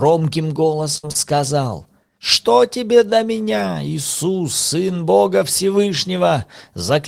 громким голосом, сказал — «Что тебе до меня, Иисус, Сын Бога Всевышнего?